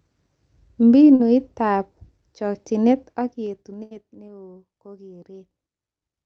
Mbinutab chochinet ak yetunet neo kokeret